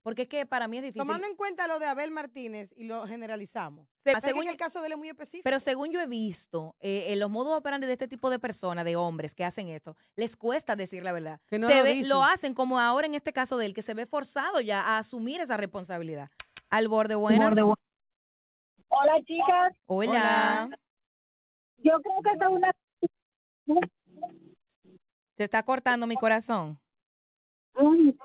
porque es que para mí es difícil. Tomando en cuenta lo de Abel Martínez y lo generalizamos. Según, según el caso de él es muy específico. Pero según yo he visto, eh, en los modos operantes de este tipo de personas, de hombres que hacen esto, les cuesta decir la verdad. Que lo, hacen como ahora en este caso de él, que se ve forzado ya a asumir esa responsabilidad. Al borde buenas. Hola, chicas. Hola. Yo creo que esta es una se está cortando mi corazón. Ay,